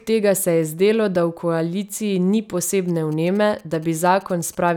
tega se je zdelo, da v koaliciji ni posebne vneme, da bi zakon spravili